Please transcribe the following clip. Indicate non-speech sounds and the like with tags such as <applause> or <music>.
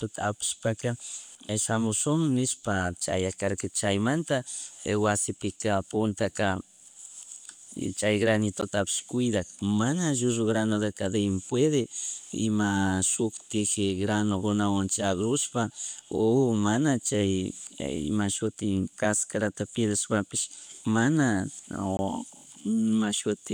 apashpaka shamushun nishpa chayakkarka chaymanta wasipika puntaka <noise> chay granitutapish cuidadg mana llullo granodaka dempuede ima shuk tik granogunawan chagrushpa <noise> o mana chay imashutin kaskarata pilashpapish mana o imashuti